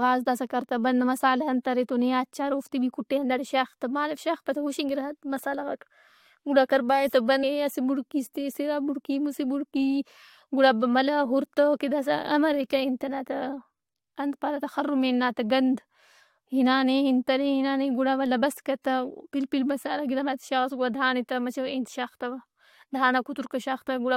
داسا کر تا بند۔ مسالحہ انت ارے ای تو نے، آچار اوفتے بھی کُٹے ہنداڑے شاغ تا۔ مالو شاغپہ تا، ہشنگرہ انت- مسالحہ غاک۔ گڑا کر بائے تہ بند۔ اسہ بُڑّکیِس تِس، اِرا بُڑُکی، مُسہ بڑکی گُڑا ملہ ہُر تا کہ داسا امراے تہہ انت ئنا تہ۔ انت پارہ تہ ، خرمین نا تہ گند. ہِنانے ہنتنے؟ ہنانے گُڑا ولدا بس کہ تہ۔ پلپل مسالحہ گڑات ئے شاغاس گُڑا مچہ اےانت شاتہ، دھانڑاکتر کہ شاغ تا گُڑا